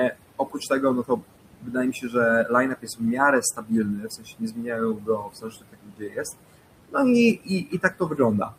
oprócz tego, no to wydaje mi się, że line-up jest w miarę stabilny, w sensie nie zmieniają go w sensie tego, gdzie jest. No i, i, i tak to wygląda.